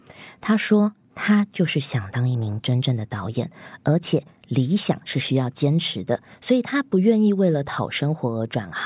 他说。他就是想当一名真正的导演，而且理想是需要坚持的，所以他不愿意为了讨生活而转